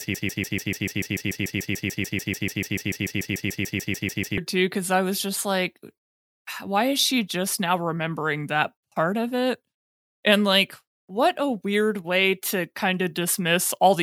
too, because I was just like, why is she just now remembering that part of it? And like, what a weird way to kind of dismiss all the